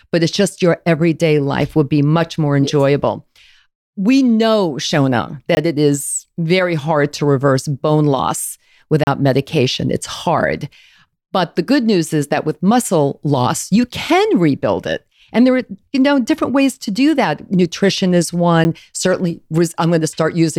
but it's just your everyday life would be much more enjoyable. We know, Shona, that it is very hard to reverse bone loss without medication. It's hard. But the good news is that with muscle loss, you can rebuild it. And there are, you know, different ways to do that. Nutrition is one. Certainly, res- I'm going to start using